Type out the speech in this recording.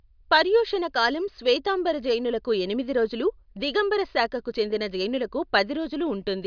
పర్యుషణ కాలం శ్వేతాంబర జైనులకు ఎనిమిది రోజులు, దిగంబర శాఖకు చెందిన జైనులకు పది రోజులు ఉంటుంది.